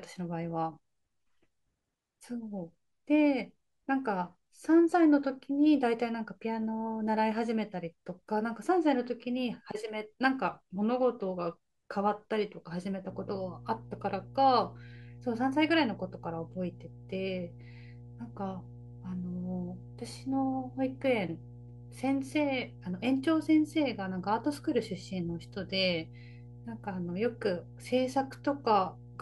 私の場合は。そうでなんか3歳の時に大体なんかピアノを習い始めたりとかなんか3歳の時に始めなんか物事が変わったりとか始めたことがあったからかそう3歳ぐらいのことから覚えててなんかあのー私の保育園先生あの園長先生がなんかアートスクール出身の人でなんかあのよく制作とかが